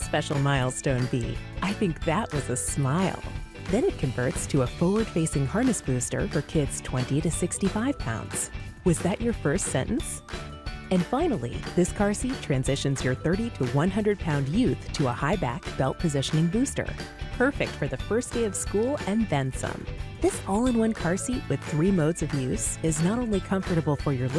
special milestone be? I think that was a smile. Then it converts to a forward facing harness booster for kids 20 to 65 pounds. Was that your first sentence? And finally, this car seat transitions your 30 to 100 pound youth to a high back belt positioning booster. Perfect for the first day of school and then some. This all in one car seat with three modes of use is not only comfortable for your